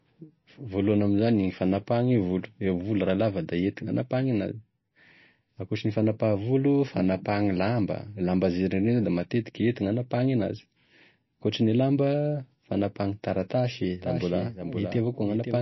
voalohany amizany e fanampahagny e volo, e volo raha lava da hety gn'ampahagny enazy, akoatrin'e fanampahagny volo, fanampahagny lamba, e lamba zerigny regny zao da hety gnampahagny enazy, akoatrin'e lamba, fanampahagny taratasy, da mbola hety evakoa gn'anampahagny